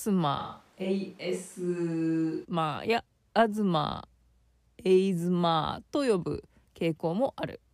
スマー AS マーやアズマーエイズマーと呼ぶ傾向もある